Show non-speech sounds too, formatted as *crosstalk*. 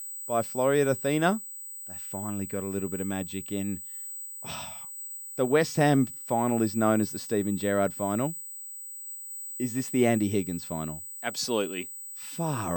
by Floreat Athena. They finally got a little bit of magic in. Oh, *sighs* the West Ham final is known as the Steven Gerrard final. Is this the Andy Higgins final? Absolutely. Far